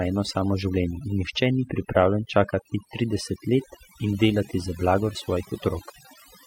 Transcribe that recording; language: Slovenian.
eno samo življenje in nihče ni pripravljen čakati trideset let in delati za blagor svojih otrok.